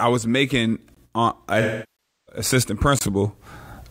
I was making uh, as assistant principal